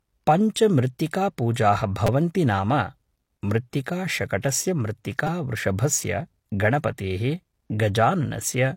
पञ्चमृत्तिकापूजाः भवन्ति नाम मृत्तिकाशकटस्य मृत्तिकावृषभस्य गणपतेः गजाननस्य